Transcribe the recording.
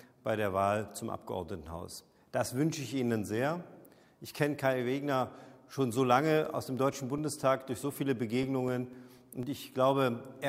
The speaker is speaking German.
bei der Wahl zum Abgeordnetenhaus. Das wünsche ich Ihnen sehr. Ich kenne Kai Wegner schon so lange aus dem Deutschen Bundestag durch so viele Begegnungen. Und ich glaube, er